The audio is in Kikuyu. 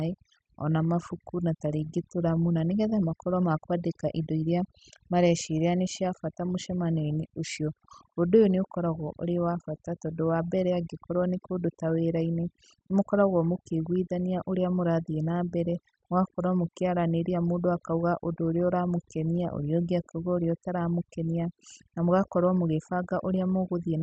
ona mabuku ona tarĩngĩ tũramu nĩgetha makorwo makwandĩka indo iria mareciria nĩ cia bata mũcemanio-inĩ ũcio. Ũndũ ũyũ nĩ ũkoragwo ũrĩo wa bata tondũ wambere angĩkorwo nĩ kũndũ ta wĩra-inĩ nĩ mũkoragwo mũkĩiguithania ũrĩa mũrathiĩ na mbere, mũgakorwo mũkĩaranĩria mũndũ akĩuga ũndũ ũrĩa ũramũkenia, ũrĩa ũngĩ akauga ũrĩa ũtaramũkenia na mũgakorwo mũgĩbanga ũrĩa mũgũthiĩ